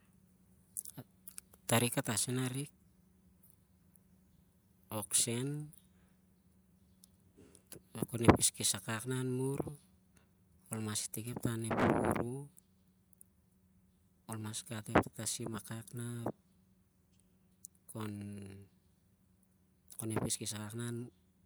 Tari kata sen arik, oksen al mas keskes akak nah an mur, al mas gat ep tatasim akak khon ep- keskes akak anuk.